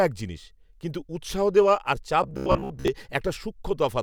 এক জিনিস, কিন্তু উৎসাহ দেওয়া আর চাপ দেওয়ার মধ্যে একটা সূক্ষ্ম তফাৎ